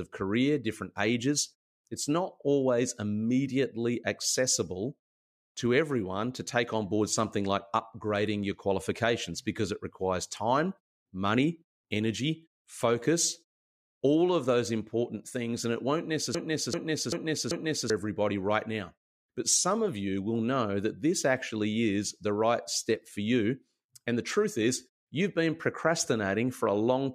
of career, different ages. It's not always immediately accessible to everyone to take on board something like upgrading your qualifications because it requires time, money, energy, focus, all of those important things. And it won't necessarily everybody right now. But some of you will know that this actually is the right step for you. And the truth is, you've been procrastinating for a long